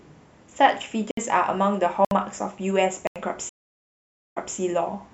such features are among the hallmarks of U S bankruptcy law